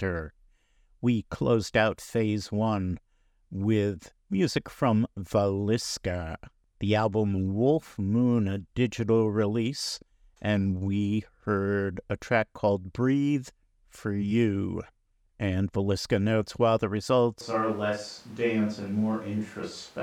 We closed out phase one with music from Valiska, the album Wolf Moon, a digital release, and we heard a track called Breathe for You. And Valiska notes while the results are less dance and more introspection